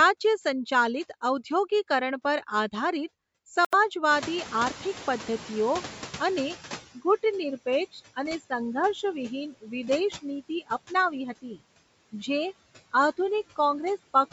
રાજ્ય સંચાલિત ઔદ્યોગીકરણ પર આધારિત સમાજવાદી આર્થિક પદ્ધતિઓ અને ગુટનિરપેક્ષ અને સંઘર્ષવિહીન વિદેશ નીતિ અપનાવી હતી, જે આધુનિક કોંગ્રેસ